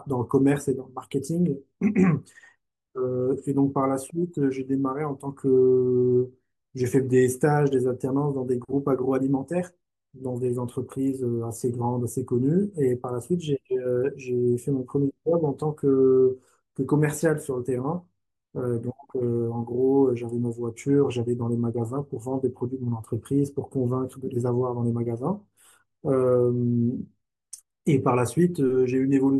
dans le commerce et dans le marketing. Euh, et donc par la suite, euh, j'ai démarré en tant que... J'ai fait des stages, des alternances dans des groupes agroalimentaires, dans des entreprises euh, assez grandes, assez connues. Et par la suite, j'ai euh, j'ai fait mon premier job en tant que, que commercial sur le terrain. Euh, donc euh, en gros, euh, j'avais ma voiture, j'allais dans les magasins pour vendre des produits de mon entreprise, pour convaincre de les avoir dans les magasins. Euh, et par la suite, euh, j'ai eu une évolution